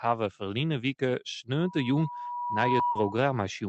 hawwe ferline wike sneontejûn nei it programma